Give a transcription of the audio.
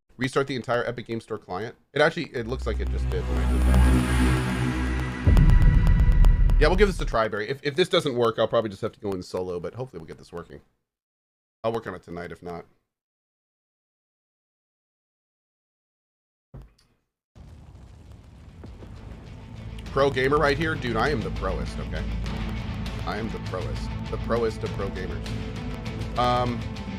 Restart the entire Epic Game Store client. It actually, it looks like it just did when I did that. Yeah, we'll give this a try, Barry. If, if this doesn't work, I'll probably just have to go in solo, but hopefully we'll get this working. I'll work on it tonight if not. Pro gamer right here? Dude, I am the proest, okay? I am the proest. The proest of pro gamers. Um,